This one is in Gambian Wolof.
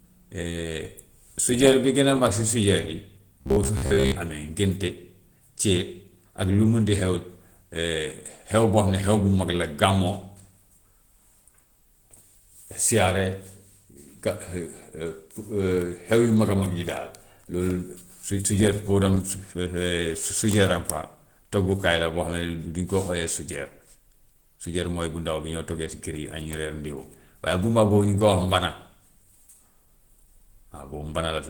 sujeet bi gën a mag si sujeet yi boobu su xew yi amee, ngénte, céet ak lu mun di xew xew boo xam ne xew bu mag la gàmmo; siyaare, ga- xew yu mag a mag yi daal su- sujeet boobu tamit sujeet a nga fa, toogukaay la boo xam ne bi du ñu ko ooyee sujeet, sujeet mooy bu ndax bu ñoo toggee si kër yi añ, reer, ndewó. Waaye bu mag boobu ñu ngi koy wax mbana, waaw boobu mbana la